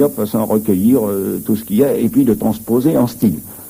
de façon recueillir tout ce qu'il y a, et puis de transposer en style.